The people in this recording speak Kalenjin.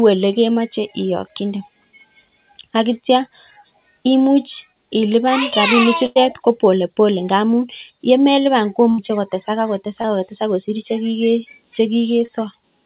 olekemoche iyochitee akityaa imuch ilipan rabinichutet jopolepole ingamun yemeliban ko imuch kotesak akotesak bakai kosir chekikesom.